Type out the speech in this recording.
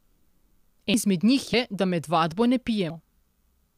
izmed njih je, da med vadbo ne pijemo.